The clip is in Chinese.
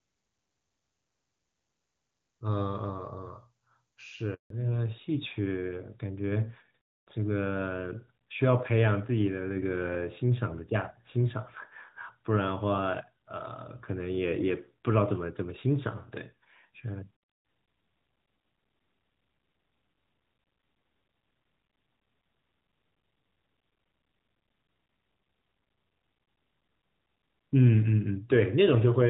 嗯嗯嗯，是那个戏曲，感觉这个需要培养自己的那个欣赏的价欣赏，不然的话，呃，可能也也不知道怎么怎么欣赏。对，是，嗯嗯嗯，对，那种就